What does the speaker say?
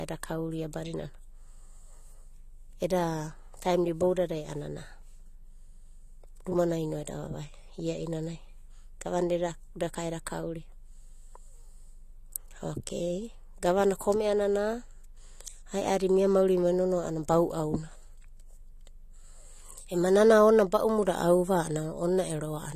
eda kauria badina eda taem da iboudadai a'anana rumananaino eda vavai iainanai. Gavana daka eda kauria okei gavana kome'anana aeadi mia maurina venonoa a'ana bau'auna. Ema nana ona ba'umuda a'au va a'ana ona ero